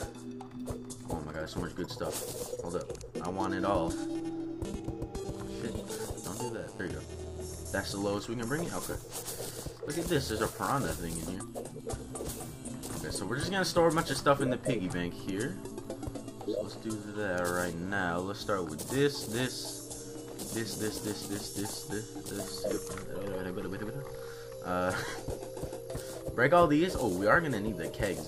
Oh my god, so much good stuff. Hold up. I want it all. That's the lowest we can bring it. Okay. Look at this. There's a piranha thing in here. Okay, so we're just going to store a bunch of stuff in the piggy bank here. So let's do that right now. Let's start with this, this, this, this, this, this, this, this, this. Uh, break all these. Oh, we are going to need the kegs,